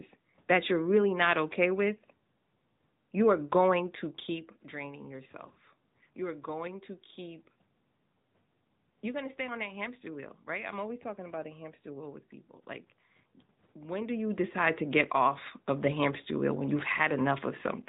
that you're really not okay with, you are going to keep draining yourself. You are going to keep you're going to stay on that hamster wheel, right? I'm always talking about a hamster wheel with people. Like when do you decide to get off of the hamster wheel when you've had enough of something?